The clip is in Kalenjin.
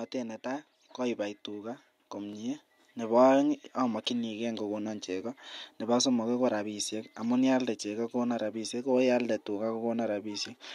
ne tai ko ipai tuga komnye, nebo aeng, amakchinikei kokono chego, nebo somok ko rapishek amun yon kaalde chego kokonon rapishek, koyon kaalde tuga kokonon rapishek